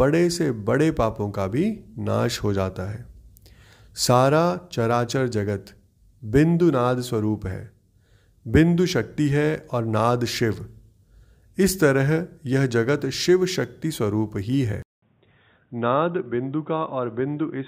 बड़े से बड़े पापों का भी नाश हो जाता है सारा चराचर जगत बिंदु नाद स्वरूप है बिंदु शक्ति है और नाद शिव इस तरह यह जगत शिव शक्ति स्वरूप ही है नाद बिंदु का और बिंदु